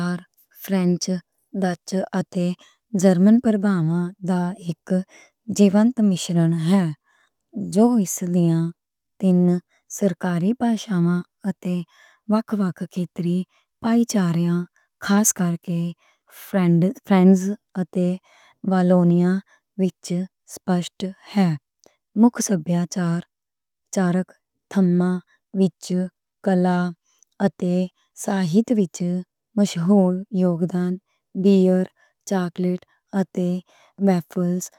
فلیندرز تے French, Dutch تے جرمن پر مبنی اک مِشرن ہے جو تِن سرکاری بھاشاواں تے وکھ وکھ خطّے، خاص کرکے فلیمش تے والونیا وِچ سپشت ہے۔ مکھ ثقافت وِچ کلا تے ساہت دے مشہور یوگدان، بیئر، چاکلیٹ تے ویفلز